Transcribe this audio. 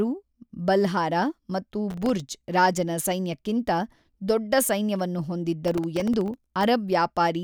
ಬಲ್ಹಾರಾ ಮತ್ತು ಜುರ್ಜ್ ರಾಜನ ಸೈನ್ಯಕ್ಕಿಂತ ದೊಡ್ಡ ಸೈನ್ಯವನ್ನು ಹೊಂದಿದ್ದರು ಎಂದು ಅರಬ್ ವ್ಯಾಪಾರಿ